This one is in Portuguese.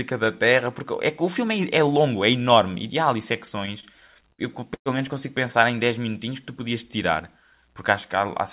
da Terra, porque é, o filme é, é longo, é enorme, e há ali secções. Eu pelo menos consigo pensar em 10 minutinhos que tu podias tirar, porque acho que há, há